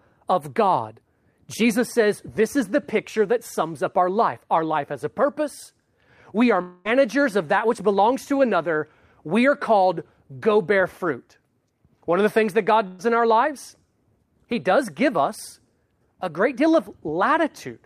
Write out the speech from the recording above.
of God. Jesus says this is the picture that sums up our life. Our life has a purpose. We are managers of that which belongs to another. We are called go bear fruit. One of the things that God does in our lives, He does give us a great deal of latitude.